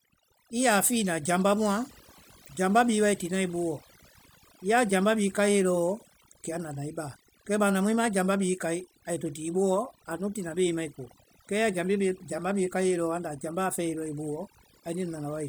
i ya fiina jambá muã, jambá bhii wai ti na i booɔ, jambá bhii kaiɛ lɔɔ, kɛ anda na i ba, kɛ banda mu i ma jambá bee kái ai to ti i booɔ anu tina bee i mai koɔ. kɛ ya jame jambá bee káiɛ lɔɔ anda jambá fɛe i booɔ anuĩ nana wa i